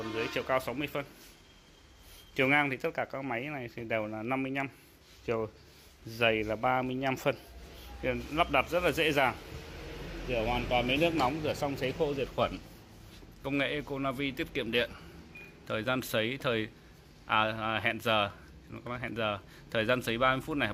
dưới chiều cao 60 phân chiều ngang thì tất cả các máy này thì đều là 55 chiều dày là 35 phân thì lắp đặt rất là dễ dàng rửa hoàn toàn với nước nóng rửa xong sấy khô diệt khuẩn công nghệ Econavi tiết kiệm điện thời gian sấy thời à, à, hẹn giờ các bác hẹn giờ thời gian sấy 30 phút này